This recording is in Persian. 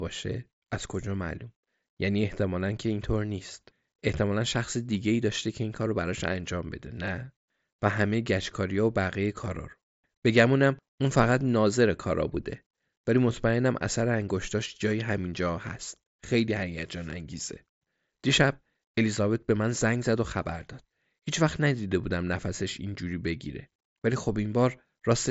باشه از کجا معلوم یعنی احتمالا که اینطور نیست احتمالا شخص دیگه ای داشته که این کار رو براش انجام بده نه و همه گشکاریا و بقیه کارا رو بگمونم اون فقط ناظر کارا بوده ولی مطمئنم اثر انگشتاش جای همینجا هست خیلی هیجان انگیزه دیشب الیزابت به من زنگ زد و خبر داد. هیچ وقت ندیده بودم نفسش اینجوری بگیره. ولی خب این بار راستش